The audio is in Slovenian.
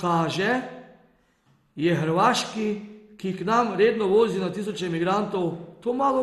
kaže, je Hrvaški, ki k nam redno vozi na tisoče migrantov, to malo